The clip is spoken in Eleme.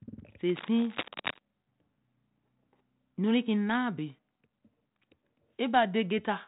so sii nare ki naa be. e ba den geta,